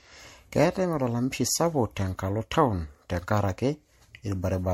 Keetai malalamishi sapuk tenkalo taon tenkaraki irbaribarani